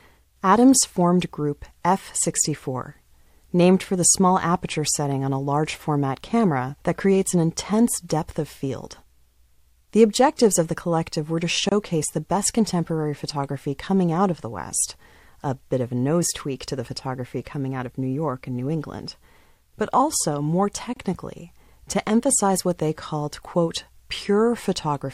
Adams formed group F64, named for the small aperture setting on a large format camera that creates an intense depth of field. The objectives of the collective were to showcase the best contemporary photography coming out of the West, a bit of a nose tweak to the photography coming out of New York and New England, but also, more technically, to emphasize what they called, quote, pure photography,